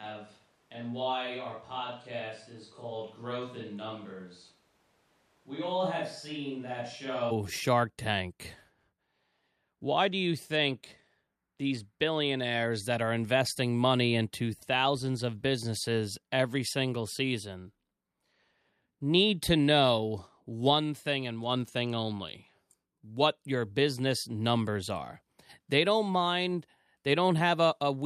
have and why our podcast is called Growth in Numbers, we all have seen that show, Shark Tank. Why do you think these billionaires that are investing money into thousands of businesses every single season need to know one thing and one thing only? what your business numbers are. They don't mind, they don't have a, a